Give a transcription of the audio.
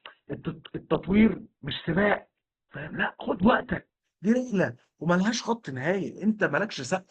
التط... التطوير مش سباق فاهم لا خد وقتك دي رحله وملهاش خط نهائي انت مالكش سقف